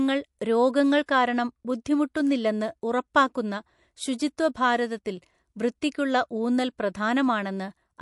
രോഗങ്ങള്‍ കാരണം ബുദ്ധിമുട്ടുന്നില്ലെന്ന് ഉറപ്പാക്കുന്ന ശുചിത്വ ഭാരതത്തില്‍വൃത്തിക്കുള്ള ഊന്നല്‍ പ്രധാനമാണെന്ന്അദ്ദേഹം